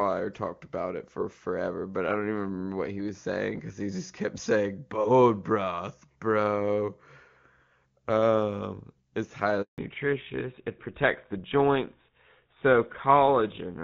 talked about it for forever, but I don't even remember what he was saying because he just kept saying bone broth, bro. Um, it's highly nutritious. It protects the joints. So collagen,